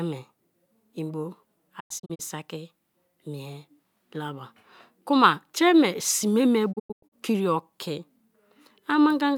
me en bo a sme saki mie la ba kuma tre me sime me bo kirio ki ama ganga